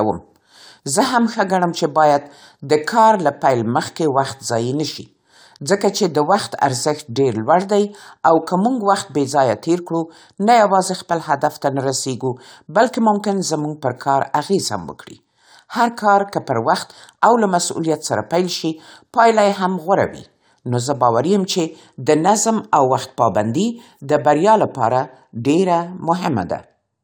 زه هم ښه ګڼم چې باید د کار له پیل مخکې وخت ضایع نه شي. ځکه چې د وخت ارزښت ډېر لوړ دی او که موږ وخت بې‌ځایه تېر کړو، نه یوازې خپل هدف ته نه رسېږو، بلکې ممکن زموږ پر کار اغېز هم وکړي. هر کار که پر وخت او له مسؤلیت سره پیل شي، پایله یې هم غوره وي. نو زه باوري یم چې د نظم او وخت پابندي د بریا لپاره ډېره مهمه ده.